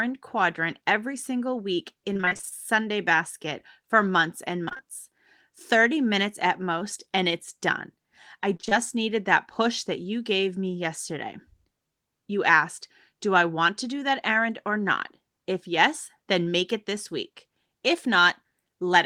errand quadrant every single week in my Sunday basket for months and months. 30 minutes at most, and it's done. I just needed that push that you gave me yesterday. You asked, Do I want to do that errand or not? If yes, then make it this week. If not, let